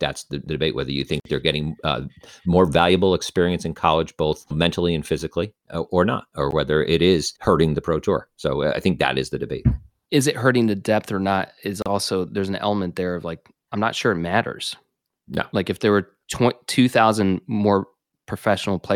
that's the, the debate whether you think they're getting uh, more valuable experience in college, both mentally and physically, uh, or not, or whether it is hurting the pro tour. So uh, I think that is the debate is it hurting the depth or not is also there's an element there of like I'm not sure it matters. No. Like if there were 2,000 more professional